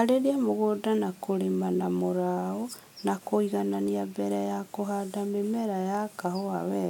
Harĩria mũgũnda na kũrĩma na mũrao na kũiganania mbere ya kũhanda mĩmera ya kahũa werũ